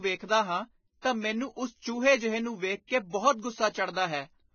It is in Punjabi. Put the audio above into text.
ਵੇਖਦਾ ਹਾਂ, ਤਾਂ ਮੈਨੂੰ ਉਸ ਚੂਹੇ ਜਿਹੇ ਨੂੰ ਵੇਖ ਕੇ ਬਹੁਤ ਗੁੱਸਾ ਚੜ੍ਹਦਾ ਹੈ